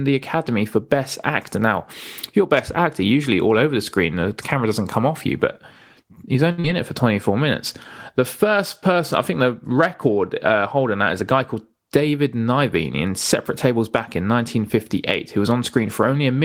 the Academy for Best Actor. Now, your Best Actor usually all over the screen. The camera doesn't come off you, but he's only in it for 24 minutes. The first person, I think the record uh, holder now is a guy called David Niven in Separate Tables back in 1958, who was on screen for only a